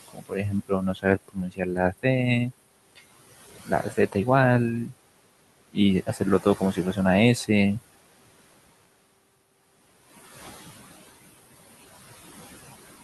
como por ejemplo no saber pronunciar la C, la Z igual, y hacerlo todo como si fuese una S.